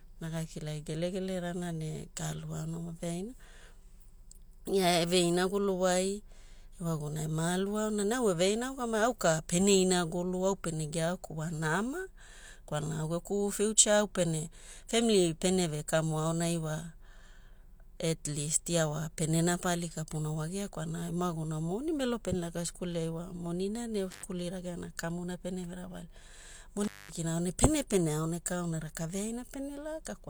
Maga kilagi gelegelrana ne gaaluaona waveaina. Ia eveinaguluwai ewaguna ema aluaona ne au eveaina augamagio, au ka pene inagulu au pena giaaoku wa nama. Kwalana au geku future au pene family peneve kamu aonai wa at least ia wa pene napa ali kapuna wagia kwalana ewaguna moni, melo pene laka skuli ai wa monina ne skuli rageana kamuna peneve rawalia. Moni aikina aonai pene pene aoneka auna raka veaina pene laka